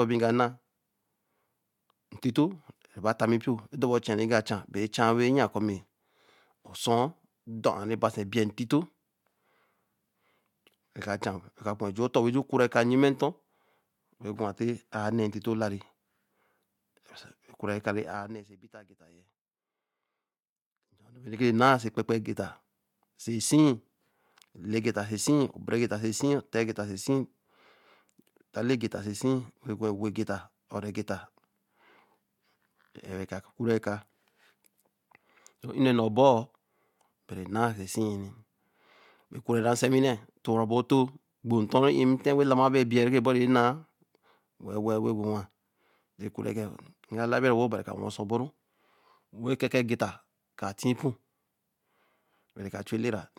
bo bigana, ntito re ba tami npio, do bol chen re ki ga chen beē chen wen yiya koō mi osou dor eāā re base ō or ntito, nga chen wen be weh j̄u oton wen j̄uku ka lyin̄ne ton wen gwa ta ēaā nēe ntito olaā re kure eka be aā nn̄e ōso bite teta ye, yoō bire ki nn̄a kpa-kpa ketta ōso sii, n̄ne gett so sii, bere getta sosii ttāa getta so sii, ttāa lēe getta oso sii, e-wo getta, ō-fō getta, re ka ku re kāa ēn̄ne-n̄ne bol, be re n̄na so sii ya yi, ku re ra siewiina to ra ba otōo, gbo nton re la na ba ebei re bora nna- weh-weh wen gwa-gwe kureka, i ga la bi yo obari ka wen se bol ru, wen ken-ken getta isa ti po wen re ka chu elera